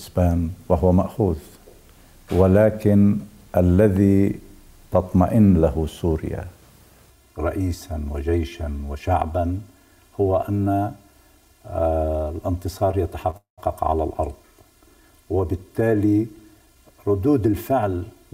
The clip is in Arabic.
بالحسبان وهو مأخوذ ولكن الذي تطمئن له سوريا رئيسا وجيشا وشعبا هو ان آه، الانتصار يتحقق على الارض وبالتالي ردود الفعل ومنها